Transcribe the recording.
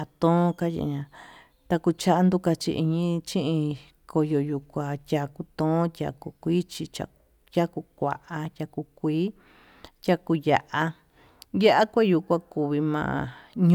katonka yuya takuchando kañiñi chin koyoyu kua yakuton yakuchin ichi cha'a yakuu kua yakuu kui yakuu ya'á yakuu yakakuvi ma'a,